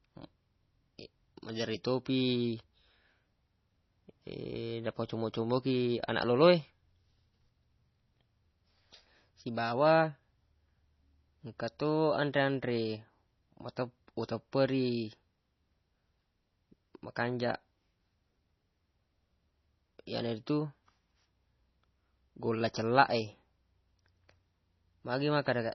maderri topi napacommo-commo ki anaq lolo esibawa engka to anre-anre matep- utepperi makanjaq yanaritu golla cellaq e magi makkada kaq